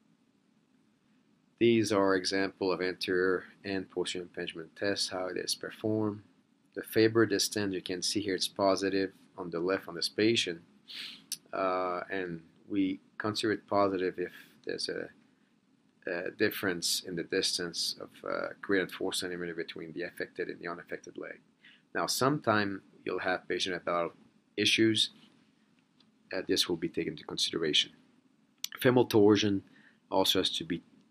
These are example of anterior and posterior impingement tests, how it is performed. The Faber distance, you can see here it's positive on the left on this patient, uh, and we consider it positive if there's a, a difference in the distance of uh, greater 4 centimeter between the affected and the unaffected leg. Now, sometime you'll have patient about issues. Uh, this will be taken into consideration. Femoral torsion also has to be